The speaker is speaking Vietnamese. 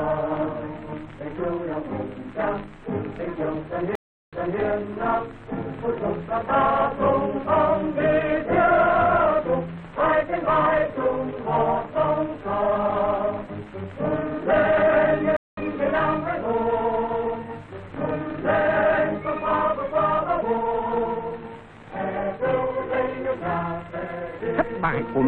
thất bại của